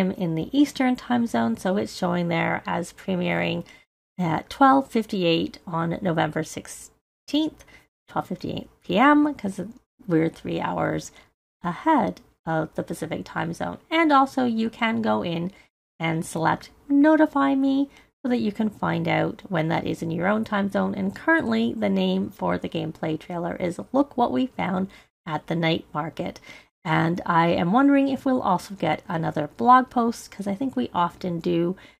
in the Eastern time zone, so it's showing there as premiering at 12:58 on November 16th, 12:58 p.m. because we're 3 hours ahead of the Pacific time zone. And also you can go in and select notify me so that you can find out when that is in your own time zone. And currently the name for the gameplay trailer is Look What We Found at the Night Market. And I am wondering if we'll also get another blog post because I think we often do